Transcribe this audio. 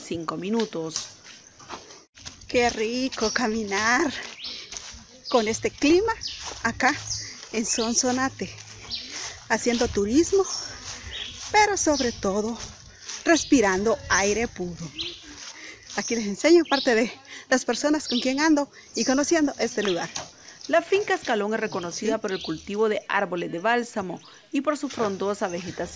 minutos. Qué rico caminar con este clima acá en Sonsonate, haciendo turismo, pero sobre todo respirando aire puro. Aquí les enseño parte de las personas con quien ando y conociendo este lugar. La finca Escalón es reconocida por el cultivo de árboles de bálsamo y por su frondosa vegetación,